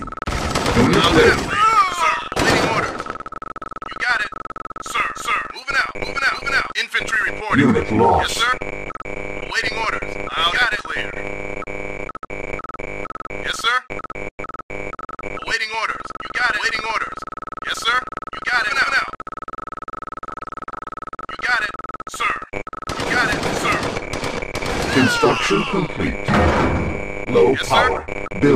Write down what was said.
Moving out there. Sir, waiting orders. You got it. Sir, sir, moving out, moving out, moving out. Infantry reporting. Unit lost. Yes, sir. Waiting orders. I got it. Clear. Yes, sir. Waiting orders. You got it. Waiting orders. Yes, sir. You got it. Now, now. You got it, sir. You got it, sir. Construction complete. Low yes, power. Sir? Building.